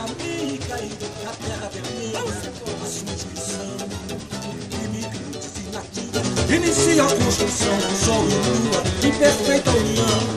caminho e caído terra vermelha. A sua inscrição, imigrantes e nativos, inicia a construção do sol e lua em perfeita união.